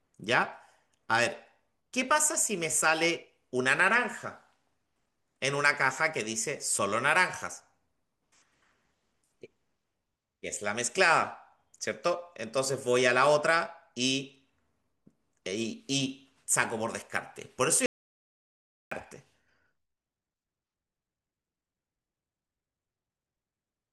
¿ya? A ver, ¿qué pasa si me sale una naranja en una caja que dice solo naranjas? Que es la mezclada, ¿cierto? Entonces voy a la otra y, e, y, y saco por descarte. Por eso descarte.